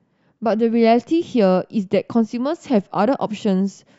but the reality here is that consumers have other options